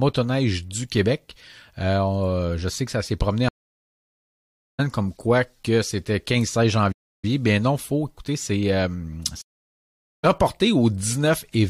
motoneige du Québec. Euh, euh, je sais que ça s'est promené semaine comme quoi que c'était 15-16 janvier. Ben non, faux. Écoutez, c'est, euh, c'est reporté au 19 et